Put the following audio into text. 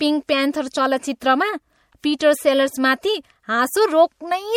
pink panther चलचित्रमा Peter सेलर्समाथि हाँसो रोक्नै